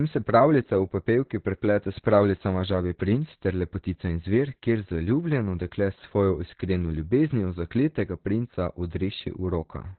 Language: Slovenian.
se pravljica o Pepelki preplete s pravljicama Žabji princ ter Lepotica in zver, kjer zaljubljeno dekle s svojo iskreno ljubeznijo zakletega princa odreši uroka.